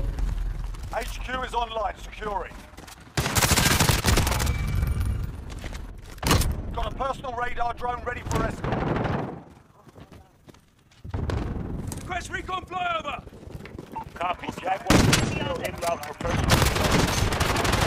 HQ is online, securing. Got a personal radar drone ready for escort. Request recon flyover! Copy, Jaguar. En for personal.